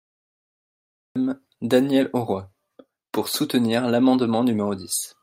Madame Danielle Auroi, pour soutenir l’amendement numéro dix.